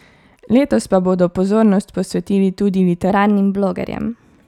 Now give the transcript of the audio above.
Letos pa bodo pozornost posvetili tudi literarnim blogerjem.